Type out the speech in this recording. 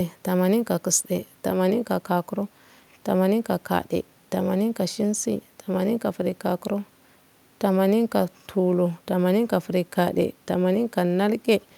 tamanin kakisde tamanin kagakurokagade tamanin kashens tamanin kagrigokuro tamanin ka tamanin tulur tamanin ka tamanin girgade tamanin ka nalge